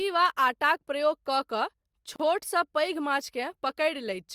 वा आटाक प्रयोग कऽ कऽ छोटसँ पैघ माछकेँ पकड़ि लैत